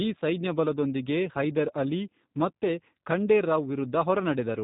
ಈ ಸೈನ್ಯ ಬಲದೊಂದಿಗೆ ಹೈದರ್ ಅಲಿ ಮತ್ತೆ ಖಂಡೇ ರಾವ್ ವಿರುದ್ಧ ಹೊರನಡೆದರು.